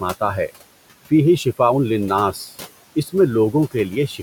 فرماتا ہے فِيهِ شِفَاءٌ لِلنَّاسِ اس میں لوگوں کے لیے